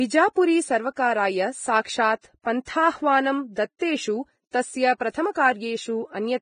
बिजापुरी सर्वकाराय साक्षात् पन्थाह्वानं दत्तेषु तस्य प्रथमकार्येषु अन्यतमम्।